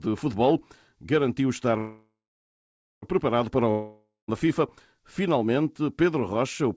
de Futebol, garantiu estar preparado para da FIFA. Finalmente, Pedro Rocha, o